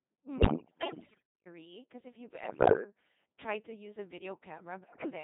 mm-hmm. and scary because if you've ever tried to use a video camera back